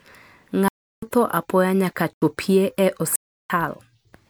ngat motho apoya nyaka chopie e osiptal